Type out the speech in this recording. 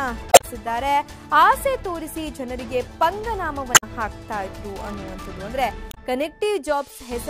ಆರಂಭಿಸಿದ್ದಾರೆ ಆಸೆ ತೋರಿಸಿ ಜನರಿಗೆ ಪಂಗನಾಮವನ್ನ ಹಾಕ್ತಾ ಇದ್ರು ಅನ್ನುವಂಥದ್ದು ಅಂದ್ರೆ ಕನೆಕ್ಟಿವ್ ಜಾಬ್ಸ್